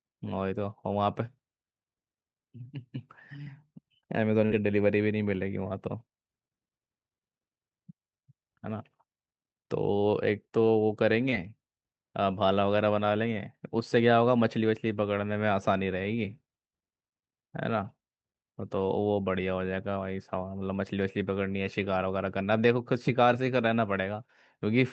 वही तो और वहाँ पे अमेजोन की डिलीवरी भी नहीं मिलेगी वहाँ तो है ना तो एक तो वो करेंगे अ, भाला वगैरह बना लेंगे उससे क्या होगा मछली वछली पकड़ने में आसानी रहेगी है ना तो वो बढ़िया हो जाएगा भाई साहब मतलब मछली वछली पकड़नी है शिकार वगैरह करना अब देखो कुछ शिकार से ही कर रहना पड़ेगा क्योंकि